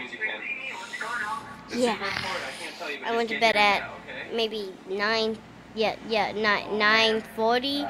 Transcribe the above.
Yeah. You, I went to bed at now, okay? maybe nine. Yeah, yeah, nine oh, nine forty,